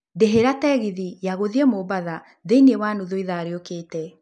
ndĩhĩra tegithĨ ya gũthiĩ mombatha thiniĩ ya nũthu ithaa rĩũkĩte